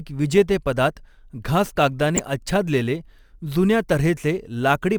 विजेतेपदात घासकागदाने आच्छादलेले जुन्या तऱ्हेचे लाकडी